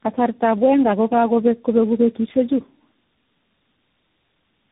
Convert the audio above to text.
Kasrtab Wenger kokakobek kobeku betushek chu.